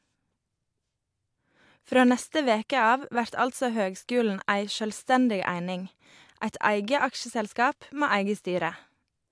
Frå neste veke av vert altså høgskulen ei sjølvstendig eining, eit eige aksjeselskap med eige styre.